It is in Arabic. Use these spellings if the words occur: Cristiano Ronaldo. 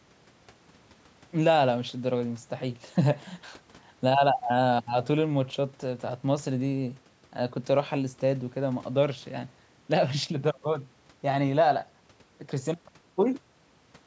لا لا مش الدرجة دي مستحيل لا لا أنا على طول الماتشات بتاعت مصر دي انا كنت اروح على الاستاد وكده ما اقدرش يعني لا مش للدرجة دي يعني لا لا كريستيانو